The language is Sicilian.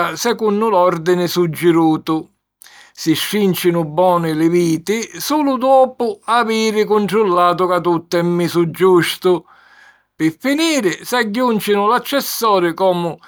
secunnu l’òrdini suggirutu. Si strìncinu boni li viti sulu dopu aviri cuntrullatu ca tuttu è misu giustu. Pi finiri, s'agghiùncinu l'accessori comu